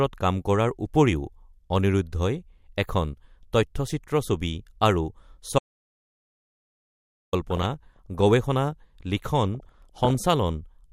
কাম কৰাৰ উপৰিও অনিৰুদ্ধই এখন তথ্যচিত্ৰ ছবি আৰু সংকল্পনা, গৱেষণা, লিখন, সঞ্চালন